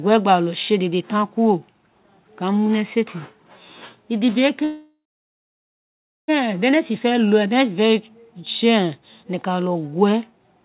gba jolo se dede kuro ene ka mu ni esete idibi we keren di ene si fe lo we ene ka jolo gue